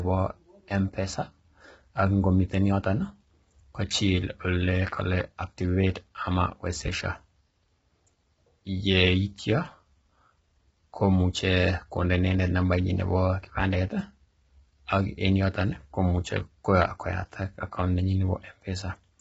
nebo M-Pesa ak ngomiten yoton, kochil ole kole activate anan wezesha. Yeityo komuche konde inendet nambait nebo kipandet ak en yoton komuche koyatak account nenyin nebo M-Pesa.